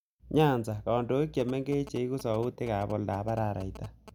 Nyanza: Kandoik chemengech cheegu sautiit ap oldoap araraita